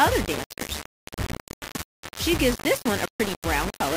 other dancers. She gives this one a pretty brown color.